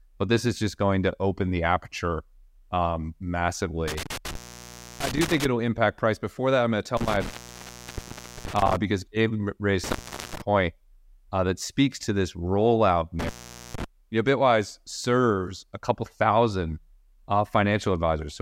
but this is just going to open the aperture um, massively. it'll impact price. Before that, I'm going to tell because Gabe raised point uh, that speaks to this rollout You know, Bitwise serves a couple thousand uh, financial advisors, so